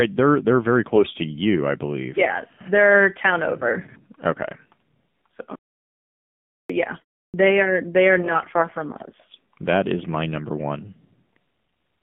right they're they're very close to you i believe yeah they're town over okay so but yeah they are they are not far from us that is my number one